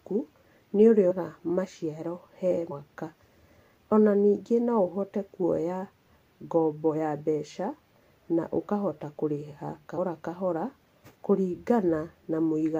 nĩ ũrĩonaga maciaro he mwaka. Ona ningĩ no ũhote kuoya ngombo ya mbeca na ũkahota kũrĩha kahora kahora kũringana na mũigana